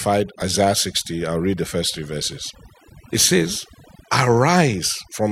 Amplified Isaiah 60, I'll read the first three verses. It says, Arise from